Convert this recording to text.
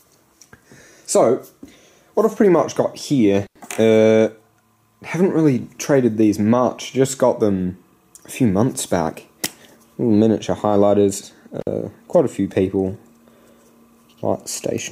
So, what I've pretty much got here uh, haven't really traded these much, just got them a few months back. Little miniature highlighters, uh, quite a few people like stationary